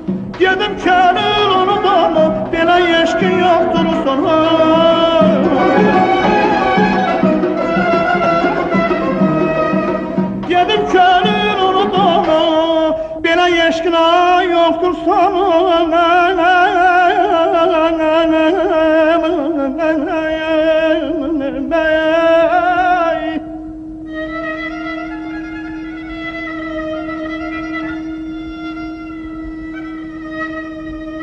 yoktur sonu Dedim çölün unutunu Belə eşkına yoktur sonu